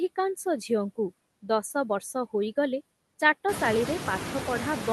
ଅଧିକାଂଶ ଝିଅଙ୍କୁ, ଦଶବର୍ଷ ହୋଇଗଲେ ଚାଟଶାଳିରେ ପାଠପଢା